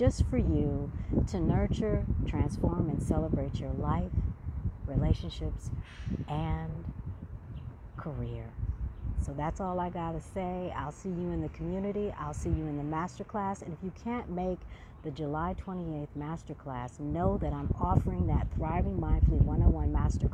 just for you to nurture, transform, and celebrate your life, relationships, and career. So that's all I got to say. I'll see you in the community. I'll see you in the masterclass. And if you can't make the July 28th masterclass, know that I'm offering that Thriving Mindfully 101 masterclass